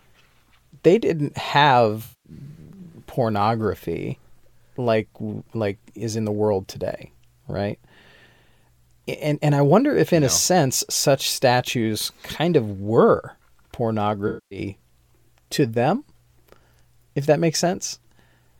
they didn't have pornography like like is in the world today, right? and and I wonder if, in a sense, such statues kind of were pornography to them, if that makes sense.